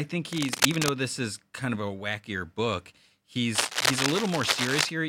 think he's even though this is kind of a wackier book, he's he's a little more serious here.